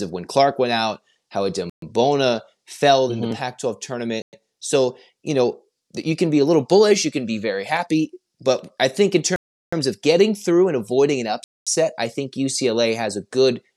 of when Clark went out, how Adem Bona felled mm-hmm. in the mm-hmm. Pac 12 tournament. So, you know, you can be a little bullish, you can be very happy. But I think in terms of getting through and avoiding an upset, I think UCLA has a good